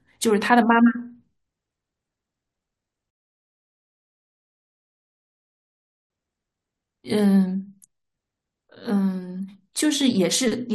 就是他的妈妈，嗯嗯，就是也是也